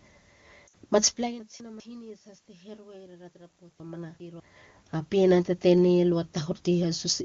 mats palaina mats hineis haste heruerara tara poati romana. a pien a tetene. ma tahol ti hihasus